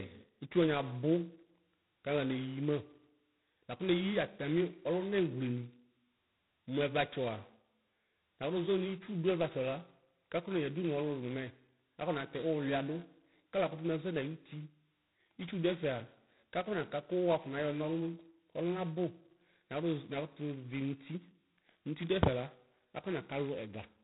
itsuwani abu kaniɣla neyima, laku neyi atamiu ɔlunɛowleni: Muevlatsoa nakutuzo nitsu du evlatso la kakone yadu nolulu nume, afonate uluiadu kaluakutu naza nayuti. Itsu duefea kakonaka ku wuafonayo nolu olunabu. Nakutuzi nakutuvi muti: nuti duefela akonakalu ega,